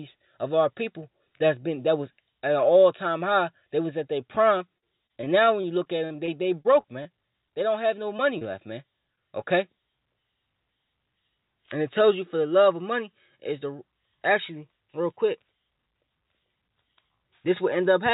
of our people that's been that was at an all-time high. They was at their prime. And now when you look at them, they they broke, man. They don't have no money left, man. Okay? And it tells you for the love of money is the actually real quick. This will end up